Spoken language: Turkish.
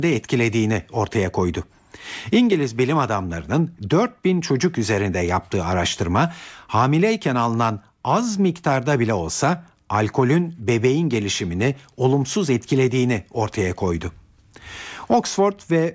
etkilediğini ortaya koydu. İngiliz bilim adamlarının 4000 çocuk üzerinde yaptığı araştırma hamileyken alınan az miktarda bile olsa alkolün bebeğin gelişimini olumsuz etkilediğini ortaya koydu. Oxford ve